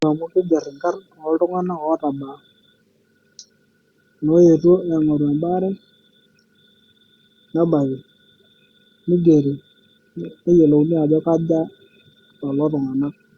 Ore Amu keigerr ing'arr iltung'anak oo tabaa looyetuo aing'oru ebaare neigeri neyiolouni ajo kaja lelo Tung'anak